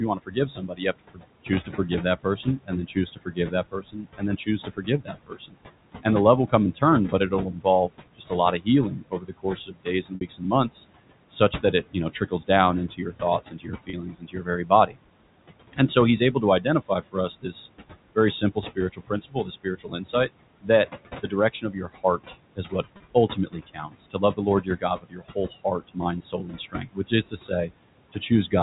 you want to forgive somebody, you have to for- choose to forgive that person and then choose to forgive that person and then choose to forgive that person. And the love will come in turn, but it'll involve just a lot of healing over the course of days and weeks and months, such that it, you know, trickles down into your thoughts, into your feelings, into your very body. And so he's able to identify for us this very simple spiritual principle, the spiritual insight that the direction of your heart is what ultimately counts. To love the Lord your God with your whole heart, mind, soul, and strength, which is to say, to choose God